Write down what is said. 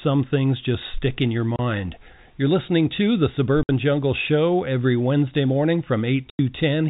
Some Things Just Stick in Your Mind. You're listening to the Suburban Jungle Show every Wednesday morning from 8 to 10